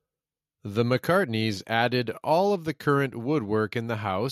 The McCartneys added all of the current woodwork in the house,